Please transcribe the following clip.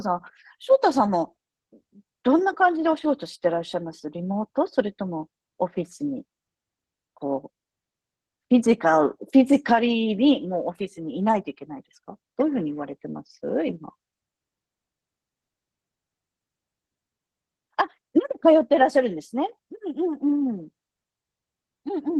さん。翔太さんも、どんな感じでお仕事してらっしゃいますリモートそれとも、オフィスに、こう、フィジカル、フィジカリーに、もうオフィスにいないといけないですかどういうふうに言われてます今。あ、まだ通ってらっしゃるんですね。うんうんうん。うん